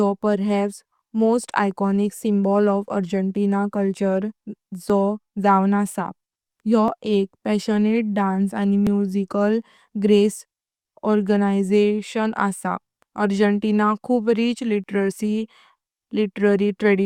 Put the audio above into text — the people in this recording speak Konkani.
कथेतर आर्जेण्टिन कळचर चो सगळ्यांत प्रसिद्ध चिन्ह आसा। यो एक पॅशनस डांस आणि संगीत प्रकाराचा उगम आसा। आर्जेण्टिनाचो खूप श्रीमंत साहित्यिक परंपरा,